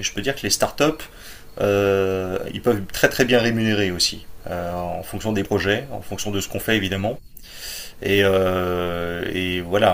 je peux dire que les startups, euh, ils peuvent être très très bien rémunérés aussi, euh, en fonction des projets, en fonction de ce qu'on fait évidemment. Et, euh, et voilà,